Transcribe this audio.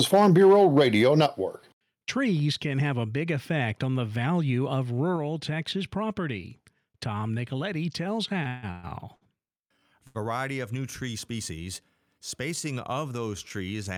Farm Bureau Radio Network. Trees can have a big effect on the value of rural Texas property. Tom Nicoletti tells how. Variety of new tree species, spacing of those trees